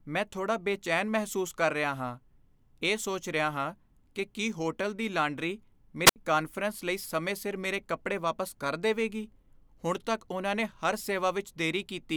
ਮੈਂ ਥੋੜਾ ਬੇਚੈਨ ਮਹਿਸੂਸ ਕਰ ਰਿਹਾ ਹਾਂ, ਇਹ ਸੋਚ ਰਿਹਾ ਹਾਂ ਕਿ ਕੀ ਹੋਟਲ ਦੀ ਲਾਂਡਰੀ ਮੇਰੀ ਕਾਨਫਰੰਸ ਲਈ ਸਮੇਂ ਸਿਰ ਮੇਰੇ ਕੱਪੜੇ ਵਾਪਸ ਕਰ ਦੇਵੇਗੀ। ਹੁਣ ਤੱਕ ਉਨ੍ਹਾਂ ਨੇ ਹਰ ਸੇਵਾ ਵਿੱਚ ਦੇਰੀ ਕੀਤੀ